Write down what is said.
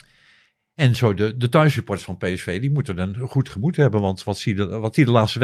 En zo de, de van PSV, die moeten dan goed gemoed hebben. Want wat, zie wat die de laatste